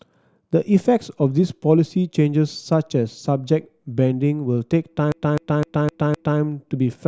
the effects of these policy changes such as subject banding will take time to be